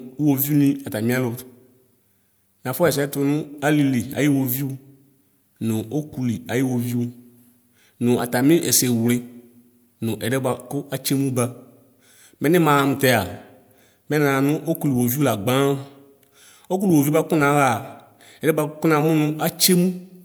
iwoviʋni atamiɛlo nafɔ xɛsɛ tʋnʋ alilʋ woviʋ ɔkʋli ayi woviʋ nʋ atami ɛsɛ wle nʋ ɛdiɛ bʋakʋ atsi emʋ ba mini maxa mʋtɛa nɛna xanʋ ɔkʋli woviʋ lagba ɔkʋli woviʋ nʋ naxaa ɛdiɛ kʋ namʋnʋ tsiemʋ